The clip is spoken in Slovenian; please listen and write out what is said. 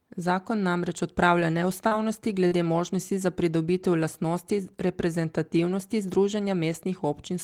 Zakon namreč odpravlja neustavnosti glede možnosti za pridobitev lastnosti reprezentativnosti Združenja mestnih občin